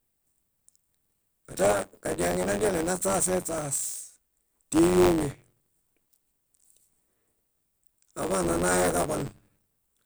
mata kadiaŋe nadialenaśaseśaas tíeyoŋe oḃananaeġaḃan.